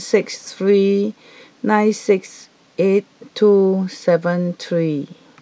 six three nine six eight two seven three